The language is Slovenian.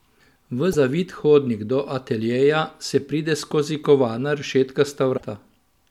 V zavit hodnik do ateljeja se pride skozi kovana rešetkasta vrata.